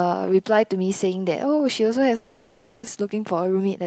uh reply to me saying that oh she also has is looking for a room mate the